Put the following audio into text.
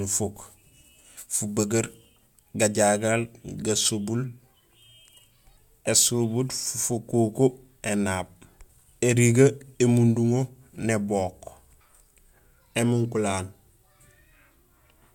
nufuk: fubegeer, gajagal, gasobul, ésubut fukuku énaab érigee némunduŋo nébook émukulaam